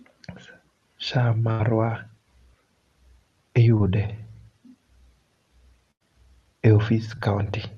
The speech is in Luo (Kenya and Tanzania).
SHA marwa iyude e ofis kaunti